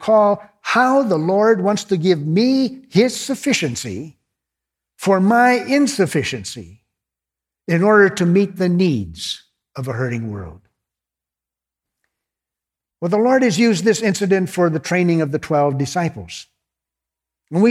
recall how the Lord wants to give me His sufficiency for my insufficiency in order to meet the needs of a hurting world. Well, the Lord has used this incident for the training of the 12 disciples. And we